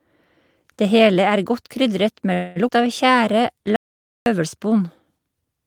Det hele er godt krydret med lukt av tjære, høvelspon.